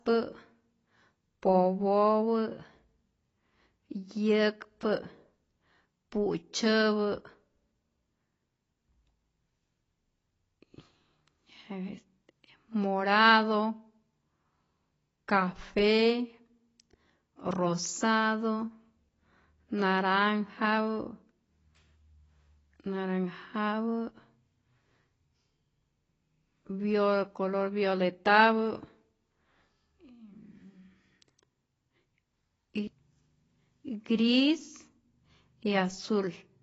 popopä, yäkpä, pu'tzyäpä, morado, cafe, rosado, naranjado naranjado, vio color violetapä y y gris y azul.